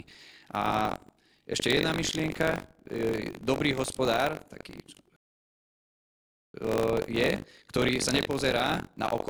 A ešte jedna myšlienka, e, dobrý hospodár taký e, je, ktorý sa nepozerá na